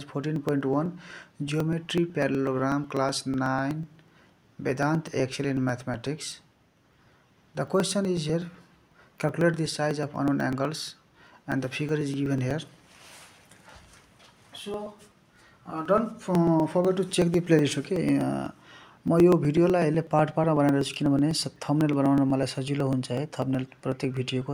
14.1 geometry parallelogram class 9 Vedant Excel in mathematics the question is here calculate the size of unknown angles and the figure is given here so uh, don't uh, forget to check the playlist okay uh, म यो भिडियोलाई अहिले part पार्टमा बनाएर छु किनभने thumbnail बनाउन मलाई सजिलो हुन्छ है थम्नेल प्रत्येक भिडियोको